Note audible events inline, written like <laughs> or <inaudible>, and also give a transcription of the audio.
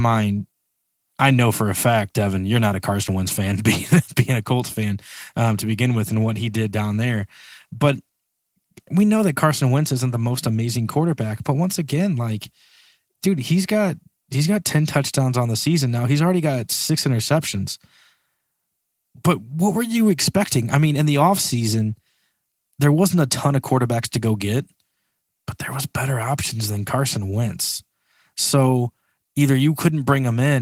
mind, I know for a fact, Devin, you're not a Carson Wentz fan, <laughs> being, being a Colts fan um, to begin with, and what he did down there. But we know that Carson Wentz isn't the most amazing quarterback. But once again, like, dude, he's got he's got ten touchdowns on the season now. He's already got six interceptions. But what were you expecting? I mean, in the offseason, there wasn't a ton of quarterbacks to go get, but there was better options than Carson Wentz. So either you couldn't bring him in,